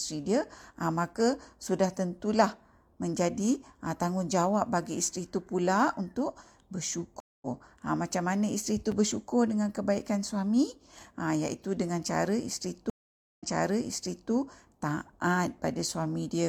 isteri dia, aa, ah, maka sudah tentulah menjadi aa, ah, tanggungjawab bagi isteri itu pula untuk bersyukur. Ha, macam mana isteri itu bersyukur dengan kebaikan suami? Ha, iaitu dengan cara isteri itu taat pada suami dia.